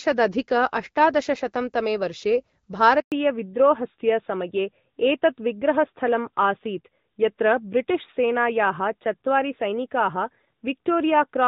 अष्टादशशतं.तमे वर्षे भारतीयविद्रोहस्य समये एतत् विग्रहस्थलम् आसीत् यत्र ब्रिटिश् सेनायाः चत्वारि सैनिकाः विक्टोरियाक्रास्